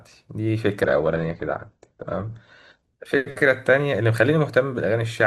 دي فكره اولانيه كده عندي تمام الفكرة التانية اللي مخليني مهتم بالأغاني